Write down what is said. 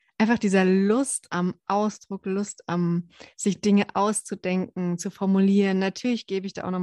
einfach dieser Lust am Ausdruck, Lust am sich Dinge auszudenken, zu formulieren. Natürlich gebe ich da auch